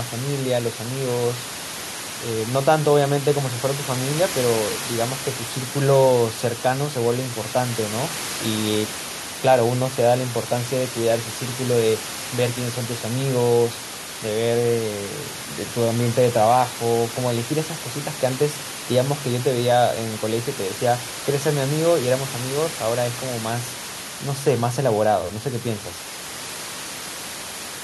familia, los amigos, eh, no tanto obviamente como si fuera tu familia, pero digamos que tu círculo cercano se vuelve importante, ¿no? Y claro, uno se da la importancia de cuidar ese círculo, de ver quiénes son tus amigos, de ver eh, de tu ambiente de trabajo, como elegir esas cositas que antes, digamos que yo te veía en el colegio y te decía, ¿quieres ser mi amigo? Y éramos amigos, ahora es como más, no sé, más elaborado, no sé qué piensas.